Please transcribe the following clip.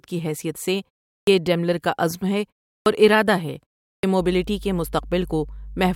کی حیثیت سے، یہ ڈیملر کا عزم ہے اور ارادہ ہے کہ موبلٹی کے مستقبل کو